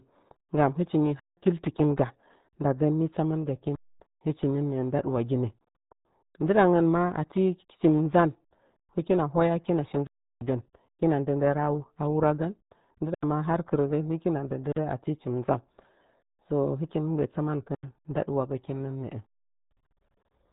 gam hɨchi nin hakkiltikinga ndagən ni tsamangakin hɨch ninnəə ndaɗɨwa ginə ndɨɗangən ma achi hɨchim nzan hɨkina hwaya hɨkina shi nzana shigən həkina ndə ndərəə a wuragən nilɨɗa ma har kɨrəgən hɨkina ndəndə rə'ə achi hɨchim nzan so həkin mbəə tsamankən ndaɗuwagə kin nən nə'ə.